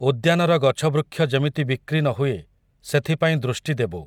ଉଦ୍ୟାନର ଗଛବୃକ୍ଷ ଯେମିତି ବିକ୍ରି ନ ହୁଏ, ସେଥିପାଇଁ ଦୃଷ୍ଟି ଦେବୁ ।